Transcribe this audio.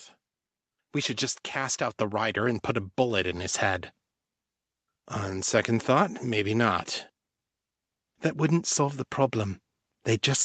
We should just cast out the rider and put a bullet in his head. On second thought, maybe not. That wouldn't solve the problem. They'd just